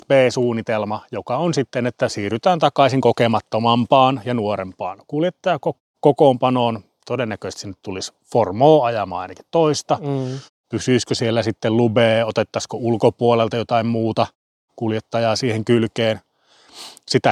B-suunnitelma, joka on sitten, että siirrytään takaisin kokemattomampaan ja nuorempaan kuljettaja kokoonpanoon. Todennäköisesti sinne tulisi Formoa ajamaan ainakin toista. Mm. Pysyisikö siellä sitten lubee, otettaisiko ulkopuolelta jotain muuta kuljettajaa siihen kylkeen. Sitä